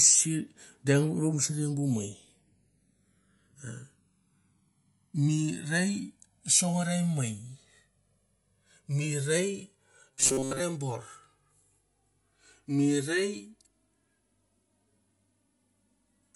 vamusi deng vamusri bu mei ha mi rei songre mei, mi rei songre bor, mi rei